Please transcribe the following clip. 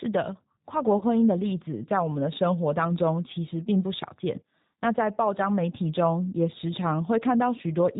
的。跨国婚姻的例子在我们的生活当中其实并不少见。那在报章媒体中也时常会看到许多